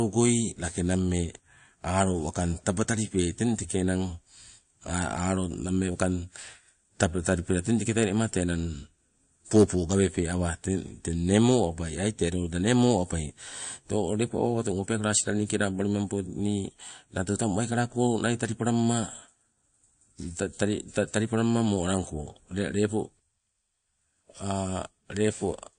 pagalogoi lake nammee alo wakang lake taba talipeai, teng teke enang alo nammee wakang taba talipoela teng teketai lema tee enang popo gawepe awa ten nee mo- abai o tee loida nee mo- abai. Tee o lepo awa owatu tee o asila niike lepo niike nado tang wate waikalako nai talipalamma, tat- talipalamma mo alangko lepo lea lepo